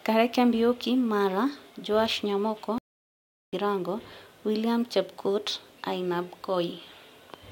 Kareke Mbiuki (Maara), Joash Nyamoko Mugirango), William Chepkut (Ainabkoi),